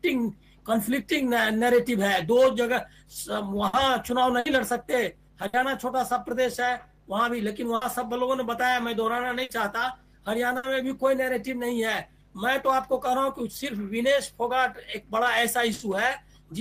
conflicting narrative है दो जगह वहां चुनाव नहीं लड़ सकते हरियाणा छोटा सा प्रदेश है वहां भी लेकिन वहां सब लोगों ने बताया मैं दोहराना नहीं चाहता हरियाणा में भी कोई नेरेटिव नहीं है मैं तो आपको कह रहा हूँ कि सिर्फ विनेश फोगाट एक बड़ा ऐसा इशू है